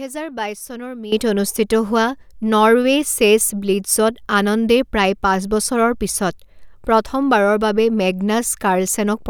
দুহেজাৰ বাইছ চনৰ মে'ত অনুষ্ঠিত হোৱা নৰৱে' চেছ ব্লিটজত আনন্দে প্ৰায় পাঁচ বছৰৰ পিছত প্ৰথমবাৰৰ বাবে মেগনাছ কাৰ্লচেনক